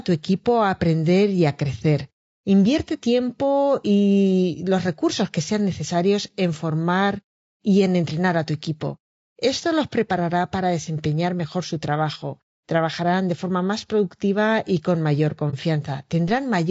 tu equipo a aprender y a crecer. Invierte tiempo y los recursos que sean necesarios en formar y en entrenar a tu equipo. Esto los preparará para desempeñar mejor su trabajo. Trabajarán de forma más productiva y con mayor confianza. Tendrán mayor